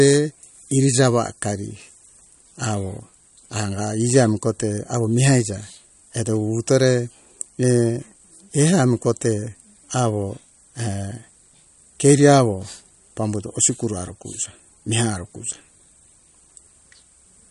irijawa akari awo anga iji amu tote awo mihaija eto wuwu tore err ehamu kote awo err keri awo pambuto osikuro ari kuruza mi hari kuruza